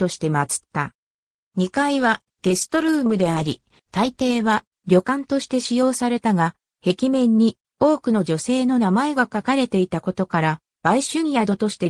として祀った。2階はゲストルームであり、大抵は旅館として使用されたが、壁面に多くの女性の名前が書かれていたことから、売春宿として